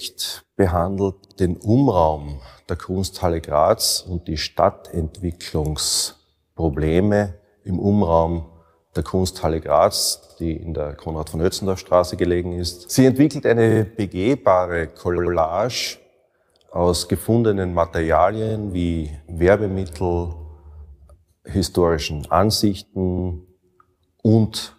behandelt den Umraum der Kunsthalle Graz und die Stadtentwicklungsprobleme im Umraum der Kunsthalle Graz, die in der Konrad von Oetzendorf Straße gelegen ist. Sie entwickelt eine begehbare Collage aus gefundenen Materialien wie Werbemittel, historischen Ansichten und